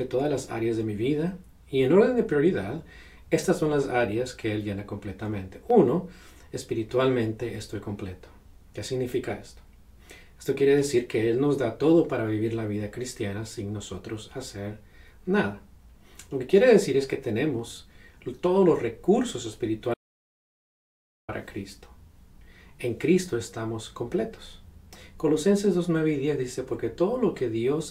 todas las áreas de mi vida y en orden de prioridad, estas son las áreas que Él llena completamente. Uno, espiritualmente estoy completo. ¿Qué significa esto? Esto quiere decir que Él nos da todo para vivir la vida cristiana sin nosotros hacer nada. Lo que quiere decir es que tenemos todos los recursos espiritualmente para Cristo. En Cristo estamos completos. Colosenses 2.9 y 10 dice, porque todo lo que Dios